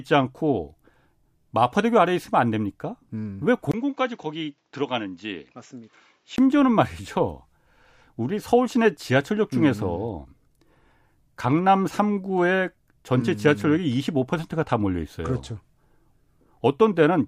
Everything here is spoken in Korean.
있지 않고 마파대교 아래에 있으면 안 됩니까? 음. 왜 공공까지 거기 들어가는지. 맞습니다. 심지어는 말이죠. 우리 서울 시내 지하철역 중에서 음. 음, 음. 강남 3구의 전체 음, 지하철역이 25%가 다 몰려 있어요. 그렇죠. 어떤 때는